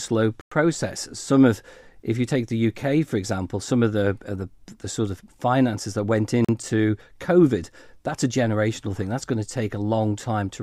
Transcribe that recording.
slow process. Some of, if you take the UK, for example, some of the, uh, the, the sort of finances that went into COVID, that's a generational thing. That's going to take a long time to